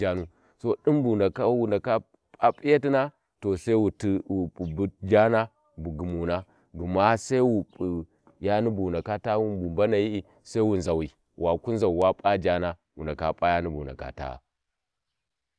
Jauu to din bu tingha wa khin jauudin bu wu ndaka taa p’iyatina to sai wu p’u jana bu gumuna gma Sai wu p’u yani bu wu ndaka taa bu mbanayi Sai wu nzawa waƙu nzau wu ndaka p’a yani bu wu dnaka taa.